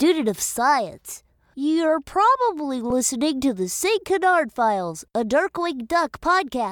student of science. You're probably listening to the St. Canard Files, a Darkwing Duck podcast.